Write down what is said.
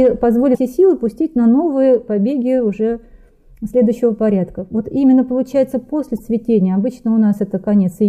позволит все силы пустить на новые побеги уже следующего порядка. Вот именно получается после цветения, обычно у нас это конец